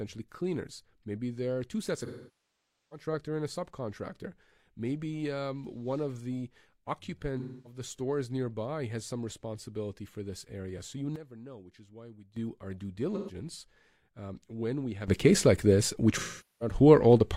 potentially cleaners. Maybe there are two sets of contractor and a subcontractor. Maybe um, one of the occupants the stores nearby has some responsibility for this area. So you never know, which is why we do our due diligence um, when we have a case like this, we try who are all the